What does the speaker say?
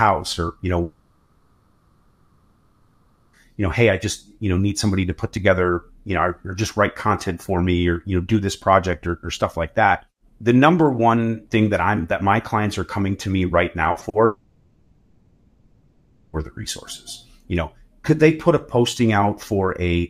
house or you know you know hey i just you know need somebody to put together you know or, or just write content for me or you know do this project or, or stuff like that the number one thing that I'm that my clients are coming to me right now for or the resources. You know, could they put a posting out for a